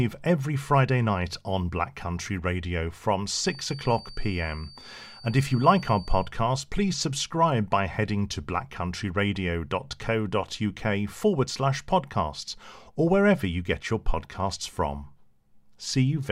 every Friday night on Black Country Radio from 6 o'clock pm. And if you like our podcast, please subscribe by heading to blackcountryradio.co.uk forward slash podcasts or wherever you get your podcasts from. See you